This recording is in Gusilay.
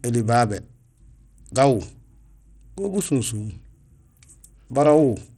éli babé; gawu go gusunsum. Bara uwu;